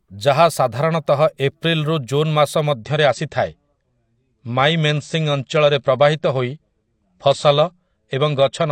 ଯାହା ସାଧାରଣତଃ ଏପ୍ରିଲ ରୁ ଜୁନ୍ ମାସ ମଧ୍ୟରେ ଆସିଥାଏ, ମାଇମେନସିଂ ଅଞ୍ଚଳରେ ପ୍ରବାହିତ ହୋଇ ଫସଲ ଏବଂ ଗଛ